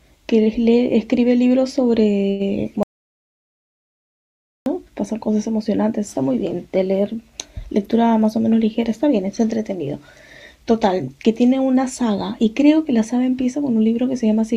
que les lee- escribe libros sobre, bueno, ¿no? Pasan cosas emocionantes, está muy bien. De leer lectura más o menos ligera, está bien, es entretenido. Total, que tiene una saga y creo que la saga empieza con un libro que se llama